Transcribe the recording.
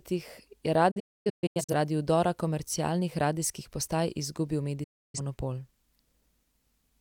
je Radio Slovenija zaradi vdora komercialnih radijskih postaj izgubil medijski monopol.